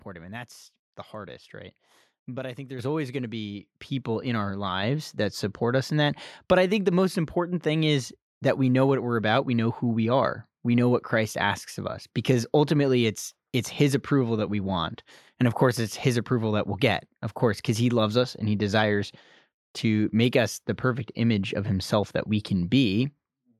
him, and that's the hardest, right? But I think there's always going to be people in our lives that support us in that. But I think the most important thing is that we know what we're about, we know who we are, we know what Christ asks of us, because ultimately it's it's his approval that we want. And of course, it's his approval that we'll get, of course, because he loves us and he desires to make us the perfect image of himself that we can be.